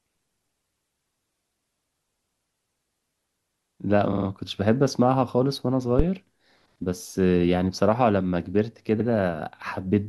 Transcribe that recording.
لا ما كنتش بحب اسمعها خالص وانا صغير بس يعني بصراحة لما كبرت كده حبيت